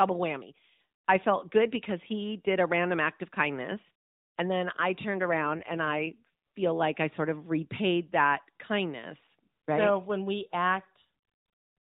double whammy. I felt good because he did a random act of kindness. And then I turned around and I feel like I sort of repaid that kindness. Right. So when we act,